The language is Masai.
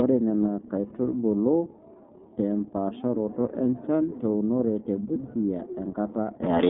ore HSD naa keitodolu te mpaasharoto enchan teunore te busia te nkata e are